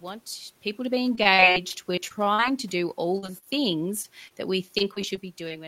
want people to be engaged. We're trying to do all the things that we think we should be doing when